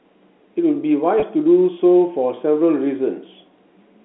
it would be wise to do so for several reasons